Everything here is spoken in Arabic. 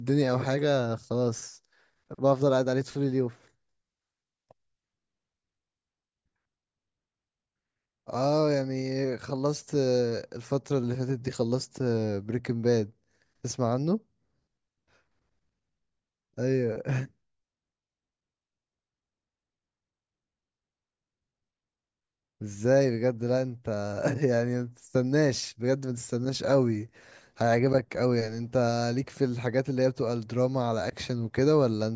بيشدني او حاجة خلاص بفضل قاعد عليه طول اليوم اه يعني خلصت آه، الفترة اللي فاتت دي خلصت بريكنج باد تسمع عنه ايوه ازاي بجد لا انت يعني ما تستناش بجد ما تستناش قوي هيعجبك قوي يعني انت ليك في الحاجات اللي هي بتبقى الدراما على اكشن وكده ولا